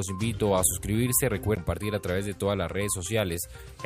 los invito a suscribirse, recuerde compartir a través de todas las redes sociales.